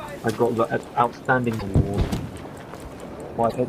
I got the outstanding award by